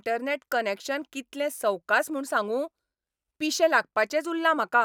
Internet connection कितलें सवकास म्हूण सांगूं? पिशें लागपाचेंच उरलां म्हाका!